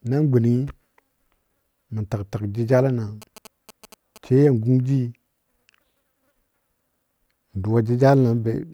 nan gunni mə təgtəg jəjalənɔ sai yan gun ji, n duwa jəjalənɔ